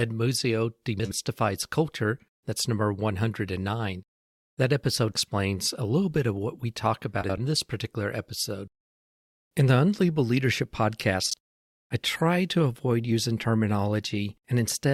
Ed Muzio Demystifies Culture. That's number 109. That episode explains a little bit of what we talk about in this particular episode. In the Unlabeled Leadership podcast, I try to avoid using terminology and instead